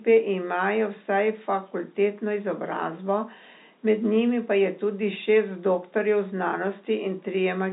imajo vsaj fakultetno izobrazbo, med njimi pa je tudi šest doktorjev znanosti in trije